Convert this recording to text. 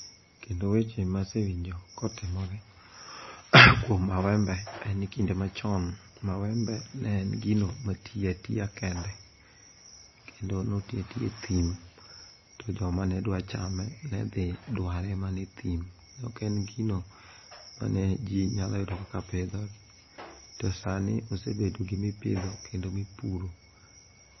kendo weche masewinjo kotimore kuom mawembe en ni kinde machon, mawembe ne en gino ma ti atiya kende, kendo noti atiya e thim to joma nedwa chame ne dhi dware mana e thim. Ok en gino ma ne ji nyalo yudo kaka pidho to sani osebedo gimipidho kendo mipuro